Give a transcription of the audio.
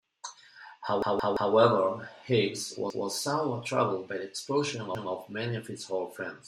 However, Higgs was somewhat troubled by the expulsion of many of his old friends.